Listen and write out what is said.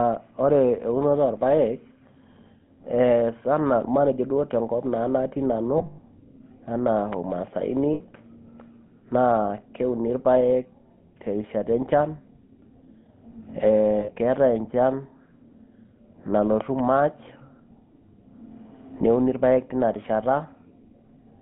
Ah ore eunoto orpaek, eh sana matejo duo tenkop natii nanu, enaa umasaini, naa keuni irpaek terishata enchan, eh keetae enchan nalotu March, neuni irpaek tinarishata,